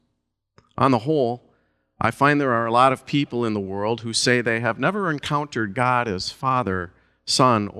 On the whole, I find there are a lot of people in the world who say they have never encountered God as Father, Son,